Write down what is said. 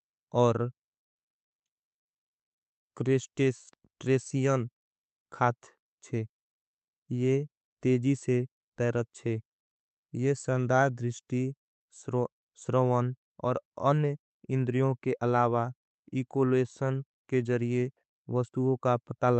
और क्रेस्टेस्ट्रेसियन खात चे। ये तेजी से तैरत चे ये संधार द्रिश्टी स्रोवन और अन्य इंद्रियों के। अलावा इकोलेशन के जरिये वस्तुवों का पता